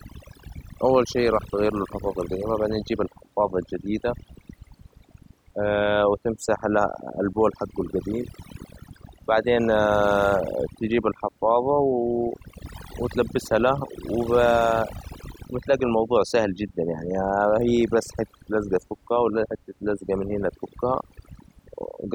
أول شى راح تغيرله الحفاظة القديمة وبعدين تجيب الحفاظة الجديدة ، وتمسح البول حقه القديم ، بعدين تجيب الحفاظة وتلبسها له وبتلاقى الموظوع سهل جداً يعنى ، هى بس حتة لزقة تفكها حتة لزقة من هنا تفكها هى